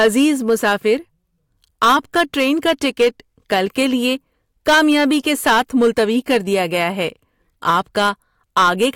عزیز مسافر، آپ کا ٹرین کا ٹکٹ کل کے لیے کامیابی کے ساتھ ملتوی کر دیا گیا ہے۔ آپ کا آگے